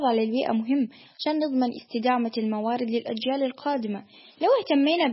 على البيئة مهم، عشان نضمن إستدامة الموارد للأجيال القادمة، لو إهتمينا